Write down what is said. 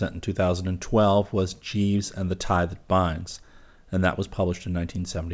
in 2012, was Jeeves and the Tie That Binds, and that was published in 1971.